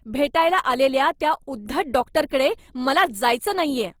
भेटायला आलेल्या त्या उद्धट डॉक्टरकडे मला जायचं नाहीये.